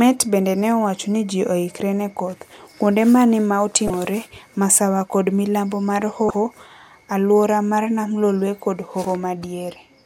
Met bende neowacho ni ji oikre ne koth. Kuonde mani maoting'ore, masawa kod milambo mar hoho, aluora mar nam Lolwe kod hoho madiere.